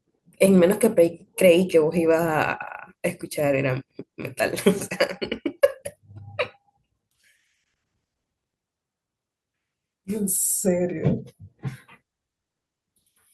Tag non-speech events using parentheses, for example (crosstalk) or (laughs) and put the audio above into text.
en menos que pe- creí que vos ibas a escuchar era metal. (laughs) o sea, En serio.